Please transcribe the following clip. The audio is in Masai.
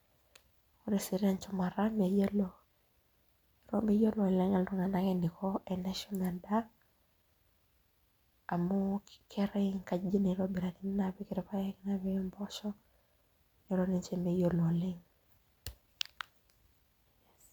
Ore sii tenchumata eton meyiolo lelo tunganak eniko teneshum endaa, amu keetae nkajijik naitobirakini neshumi irpaek nepiki mpoosho eton ninche meyiolo oleng.